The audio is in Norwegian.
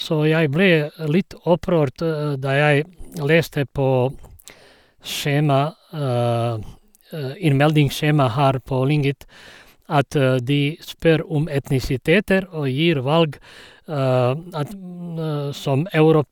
Så jeg ble litt opprørt da jeg leste på skjema innmeldingsskjema her på Lingit at de spør om etnisiteter og gir valg at som europeer,